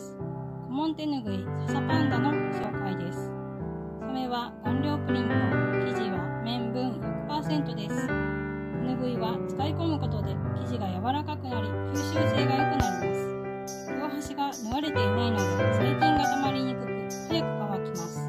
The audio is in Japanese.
手ぬぐい笹パンダの紹介です染めは顔料プリント生地は綿分100%ですぬぐいは使い込むことで生地が柔らかくなり吸収性が良くなります